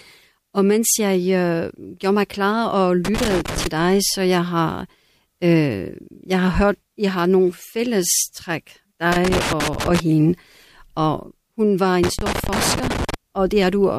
Og mens jeg øh, gjorde mig klar og lyttede til dig, så jeg har, øh, jeg har hørt, jeg har nogle fælles træk, dig og, og hende. Og hun var en stor forsker, og det er du